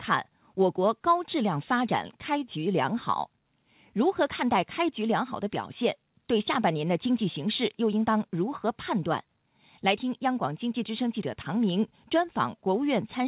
看，我国高质量发展开局良好。如何看待开局良好的表现？对下半年的经济形势又应当如何判断？来听央广经济之声记者唐明专访国务院参